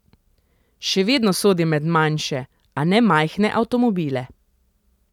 Še vedno sodi med manjše, a ne majhne avtomobile.